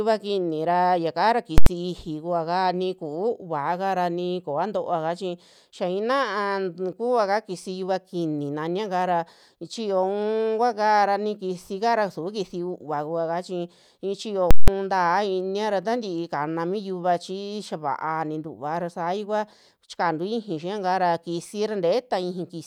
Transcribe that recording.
yuva kini ra yakara kisi iji kua kaa ni ku'u uuvaka ra nikoa ntooa ka chi xa i'inaa kuaka kisi yuva kini naniaka ra chiyo u'u kuakara, ni kisika suvi kisi uuva kua chi i'i chiyo u'un ntaa iniara tantii kana mi yuva chii xia va'a nintuvaa ra saikua chikaantu ixii xiaka ra kisira nteta ixii kisi